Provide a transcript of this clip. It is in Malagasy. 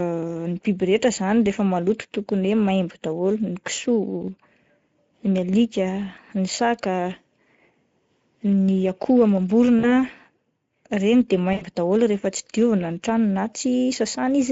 ny biby rehetra izany rehefa maloto tokony hoe maimbo daholo, ny kisoa, ny alika, ny saka, ny akoho amam-borona, ireny de maimbo daholo rehefa tsy diovina ny tranony na tsy sasaina izy